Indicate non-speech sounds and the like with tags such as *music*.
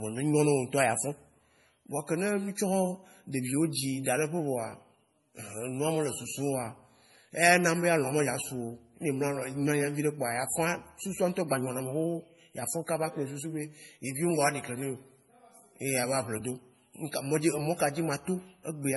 ne nyo na wo ŋtɔa ya fɔ̃. Vɔa ke ne mi tsɔ ɖevi wo dzi daɖe ƒe bubua, *hesitation* nua me le susu mɔ wa, eya na me ya lɔ be ya sru. Ne emla no emla viɖe kpoa ya fɔ̃a susua ŋtɔ gba nyɔna ame hóhó, ya fɔ̃ kaba kple susu be evi nɔa ɖe kle ne wo. Eya va bledo, ŋka medzi mɔ ka dzi ma tó egbea